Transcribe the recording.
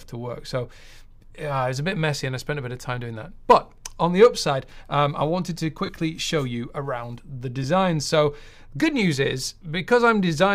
to work. So it was a bit messy and I spent a bit of time doing that. But on the upside, um, I wanted to quickly show you around the design. So good news is, because I'm designing